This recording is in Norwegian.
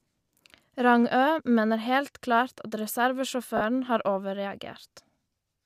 Rangø mener helt klart at reservesjåføren har overreagert.